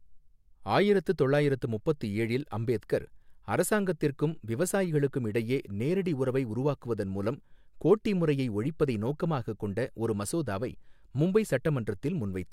ஆயிரத்து தொள்ளாயிரத்து முப்பத்து ஏழில் அம்பேத்கர், அரசாங்கத்திற்கும் விவசாயிகளுக்கும் இடையே நேரடி உறவை உருவாக்குவதன் மூலம் கோட்டி முறையை ஒழிப்பதை நோக்கமாகக் கொண்ட ஒரு மசோதாவை மும்பை சட்டமன்றத்தில் முன்வைத்தார்.